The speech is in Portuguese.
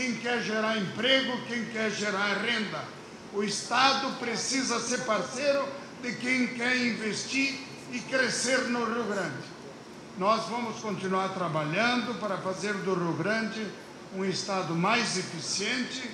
quem quer gerar emprego, quem quer gerar renda. O Estado precisa ser parceiro de quem quer investir e crescer no Rio Grande. Nós vamos continuar trabalhando para fazer do Rio Grande um Estado mais eficiente,